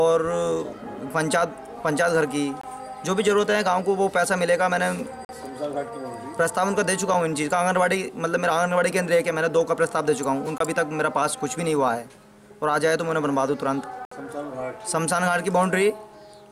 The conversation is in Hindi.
और पंचायत पंचायत घर की जो भी ज़रूरत है गाँव को वो पैसा मिलेगा मैंने प्रस्ताव उनका दे चुका हूँ इन चीज़ का आंगनबाड़ी मतलब मेरा आंगनबाड़ी केंद्र है कि मैंने दो का प्रस्ताव दे चुका हूँ उनका अभी तक मेरा पास कुछ भी नहीं हुआ है और आ जाए तो मैंने बनवा दूँ तुरंत शमशान घाट की बाउंड्री